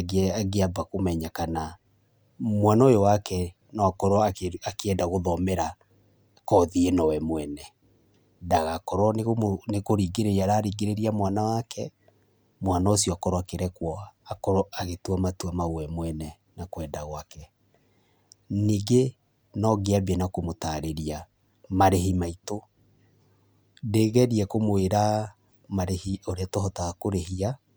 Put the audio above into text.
angĩamba kũmenya kana mwana ũyũ wake no akorwo akĩenda gũthomera kothi ino we mwene, ndagakorwo nĩ kũmũ nĩkũringĩrĩria mwana wake, mwana ũcio akorwo akĩrekwo akorwo a gĩtwa matwa mau we mwene, na kwenda gwake, ningĩ no ngĩambie na kũmũtarĩria marĩhi maitũ, ndĩgerie kũmwĩra marĩhi ũria tohotaga kũrĩhia,